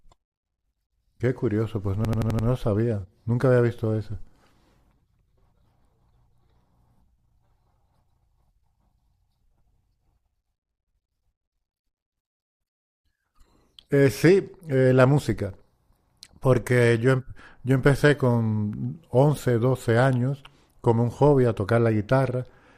Qué curioso, pues no lo sabía. Nunca había visto eso. Eh, sí, eh, la música. Porque yo, em- yo empecé con 11 12 años como un hobby a tocar la guitarra.